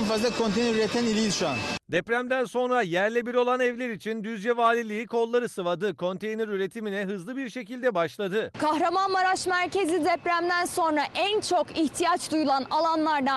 fazla konteyner üreten iliyiz şu an. Depremden sonra yerle bir olan evler için Düzce Valiliği kolları sıvadı. Konteyner üretimine hızlı bir şekilde başladı. Kahramanmaraş merkezi depremden sonra en çok ihtiyaç duyulan alanlardan